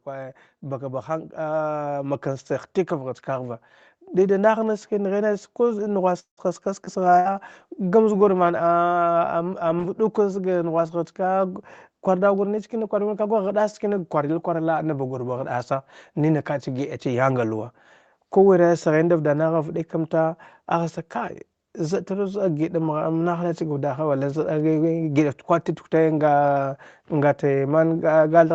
a makamste htikka vghach kaghva dida nah naski dghine ku za nghashaska ska sghaya gamzugur man a bɗukwe zga nghwasha chka kwa kwar dau gur nich kane kagur ghdas chkani kwar dil kwar la’a na bagur ba ghɗasnina kacha giɗa cha yanga luwa kuwire sghin da vdanagha vdi kamta ahaste kai zaɗ tru zɗa giɗa manati na cha ga wudaha wallai giɗa fta kwat tikwe te nga ngate man a gath